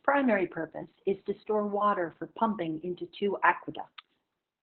primary purpose is to store water for pumping into two aqueducts.